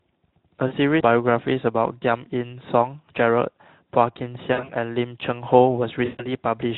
a series biographies about Giam Yean Song Gerald Phua Kin Siang and Lim Cheng Hoe was recently published